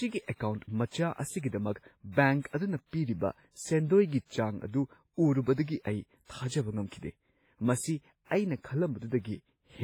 Account ꯃꯆꯥ ꯑꯁꯤꯒꯤꯗꯃꯛ bank ꯑꯗꯨꯅ ꯄꯤꯔꯤꯕ ꯁꯦꯟꯗꯣꯏꯒꯤ ꯆꯥꯡ ꯑꯗꯨ ꯎꯔꯨꯕꯗꯒꯤ ꯑꯩ ꯊꯥꯖꯕ ꯉꯝꯈꯤꯗꯦ ꯫ ꯃꯁꯤ ꯑꯩꯅ ꯈꯜꯂꯝꯕꯗꯨꯗꯒꯤ